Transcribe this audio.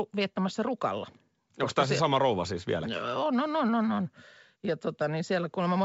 viettämässä Rukalla. Onko tämä se, se sama rouva siis vielä? On, on, on, on, on. Ja tuota, niin siellä kuulemma